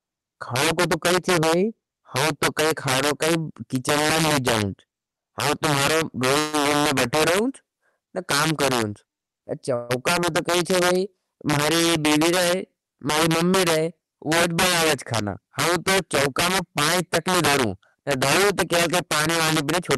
खाणो को तो कही चे भई, हम तो कही खाणो कही किचन में नहीं जाऊँच। हम तो मारो ड्रेइइंग रूम में बठ़े रहूँच न काम करूँच। चवका में तो कही चे भई, मारी बीवी रहे, मारी मम्मी रहे, वोज़ बनावेश खाणा। हम तो चवका में पाई तक नहीं धरूँ, धरूँ तो केवल कही पाणी वाणी पीने, छोटो